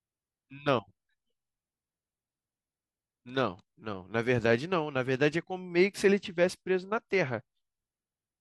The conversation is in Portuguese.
Não, não, não. Na verdade, não. Na verdade, é como meio que se ele tivesse preso na Terra.